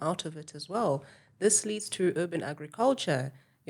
out of it as well. This leads to urban agriculture.